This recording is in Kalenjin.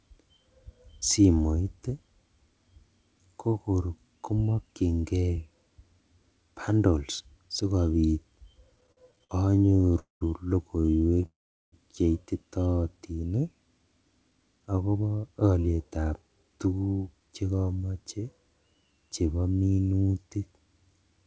simoit ii kokor komokyingee bundles sikobit onyoru logoiwek cheititotin ii akobo olietab tuguk chekomoche chebo minutik,